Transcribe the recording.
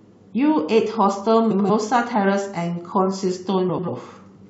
U Eight Hostel Mimosa Terrace and Coniston Grove